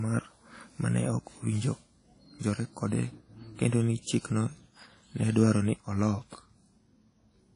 mare ma ne ok owinjore kode kendo ni chikno ne dwarore ni olok